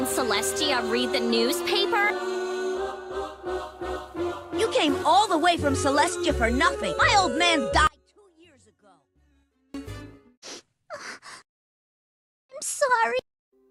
Celestia read the newspaper? You came all the way from Celestia for nothing. My old man died I'm sorry.